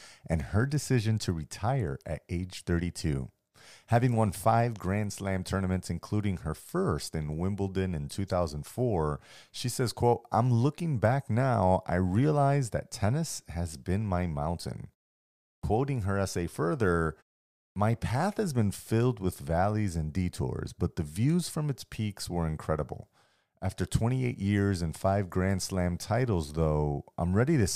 and her decision to retire at age 32. Having won five Grand Slam tournaments, including her first in Wimbledon in 2004, she says, quote, I'm looking back now, I realize that tennis has been my mountain. Quoting her essay further, my path has been filled with valleys and detours, but the views from its peaks were incredible. After 28 years and five Grand Slam titles, though, I'm ready to